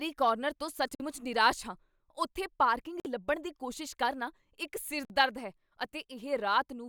Corner' ਤੋਂ ਸੱਚਮੁੱਚ ਨਿਰਾਸ਼ ਹਾਂ। ਉੱਥੇ ਪਾਰਕਿੰਗ ਲੱਭਣ ਦੀ ਕੋਸ਼ਿਸ਼ ਕਰਨਾ ਇੱਕ ਸਿਰ ਦਰਦ ਹੈ, ਅਤੇ ਇਹ ਰਾਤ ਨੂੰ